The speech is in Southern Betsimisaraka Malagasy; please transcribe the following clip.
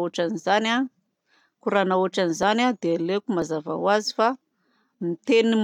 ohatran'izany koràna ohatran'izany dia aleoko mazava ho azy fa miteno